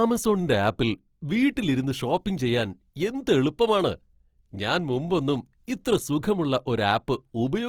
ആമസോണിൻ്റെ ആപ്പിൽ വീട്ടിൽ ഇരുന്ന് ഷോപ്പിംഗ് ചെയ്യാൻ എന്ത് എളുപ്പമാണ്, ഞാൻ മുമ്പൊന്നും ഇത്ര സുഖമുള്ള ഒരു ആപ്പ്